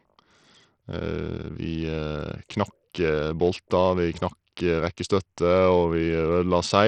Vi knakk bolter, vi knakk rekkestøtter, og vi ødela seil.